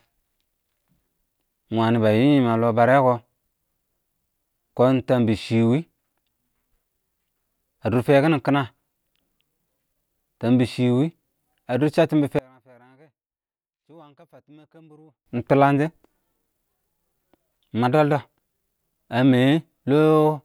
ɪng wənɪ bə yɪɪ yɪɪm ə lɔɔ bərɛ kɔ, kɔɔn tɛn bɪ shɪ wɪɪ, ə dʊr fɛkɪn kɪnə, təəm bɪ shɪ wɪɪ, ə dʊr səcchɪm bɪ fɛrən-fɛrən kɛ, shɪ wəng kə fəttɪmɛ kənbɪr wʊ, ɪng tʊləngshɪn, mə dol dɔ ə mɛɛ lɔɔ kɔ